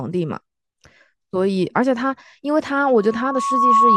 帝嘛。所以，而且他，因为他，我觉得他的事迹是影